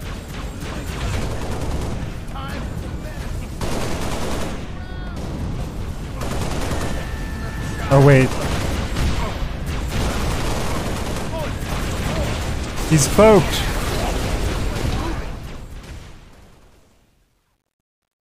Oh wait. He's poked!